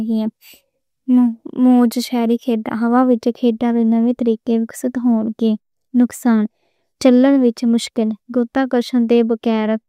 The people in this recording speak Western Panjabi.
گئیاں۔ موڈرن شہری کھڑا ہوا وِچ کھڑا دے نمے طریقے وِکّسد ہون گے۔ نقصان، چلن وِچ مشکل، گُرُتوَاکرشن توں بِنا